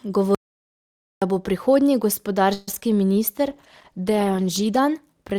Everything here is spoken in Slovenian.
Govori da bo prihodnji gospodarski minister Dejan Židan,